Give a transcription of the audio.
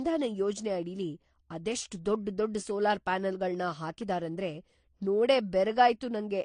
ಇಂಧನ ಯೋಜ್ನೆ‌ ಅಡಿಲಿ ಅದೆಷ್ಟ್ ದೊಡ್ಡ್ ದೊಡ್ಡ್ ಸೋಲಾರ್‌ ಪ್ಯಾನಲ್‌ಗಳ್ನ ಹಾಕಿದಾರೇಂದ್ರೆ, ನೋಡೇ ಬೆರಗಾಯ್ತು ನಂಗೆ.